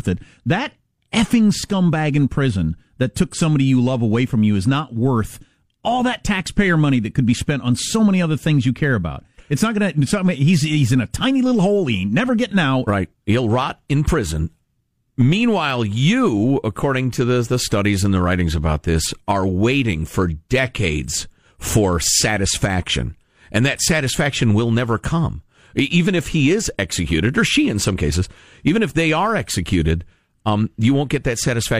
it. That effing scumbag in prison that took somebody you love away from you is not worth all that taxpayer money that could be spent on so many other things you care about. It's not gonna. he's he's in a tiny little hole. He never getting out. Right. He'll rot in prison. Meanwhile, you, according to the the studies and the writings about this, are waiting for decades for satisfaction, and that satisfaction will never come. Even if he is executed, or she in some cases, even if they are executed, um, you won't get that satisfaction